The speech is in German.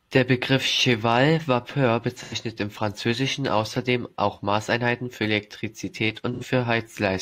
Der Begriff "cheval-vapeur" bezeichnet im Französischen außerdem auch Maßeinheiten für Elektrizität und für Heizleistung.